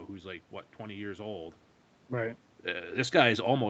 who's like, what, 20 years old. Right. Uh, this guy is almost